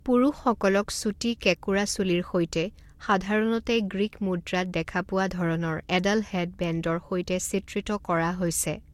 পুৰুষসকলক চুটি কেঁকোৰা চুলিৰ সৈতে, সাধাৰণতে গ্ৰীক মুদ্ৰাত দেখা পোৱা ধৰণৰ এডাল হেডবেণ্ডৰ সৈতে চিত্ৰিত কৰা হৈছে।